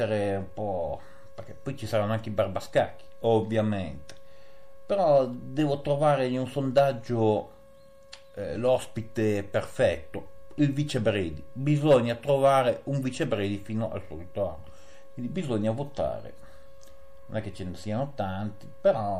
mettere un po'. perché poi ci saranno anche i barbascacchi, ovviamente però devo trovare in un sondaggio eh, l'ospite perfetto, il vice Bredi. Bisogna trovare un vice Bredi fino al suo ritorno, quindi bisogna votare. Non è che ce ne siano tanti, però